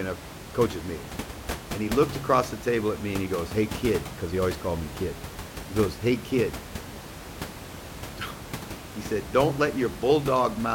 in a coaches meeting. And he looked across the table at me and he goes, Hey, kid, because he always called me kid. He goes, Hey, kid, he said, Don't let your bulldog